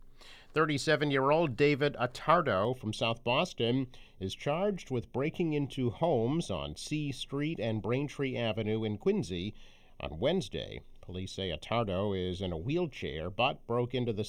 37 year old David Attardo from South Boston is charged with breaking into homes on C Street and Braintree Avenue in Quincy on Wednesday. Police say Attardo is in a wheelchair but broke into the